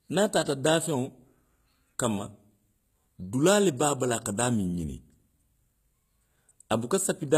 tuuri dulaa, feŋ si joloŋ noo wo le to ate muŋ tonboŋ noo la, bari muŋ be sio kono niŋ wo boyita duuma. wo be, wo